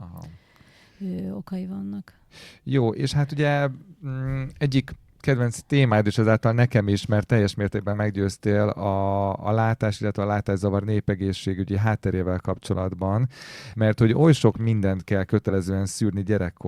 Aha. okai vannak. Jó, és hát ugye mm, egyik kedvenc témád, is ezáltal nekem is, mert teljes mértékben meggyőztél a, a látás, illetve a látászavar népegészségügyi hátterével kapcsolatban, mert hogy oly sok mindent kell kötelezően szűrni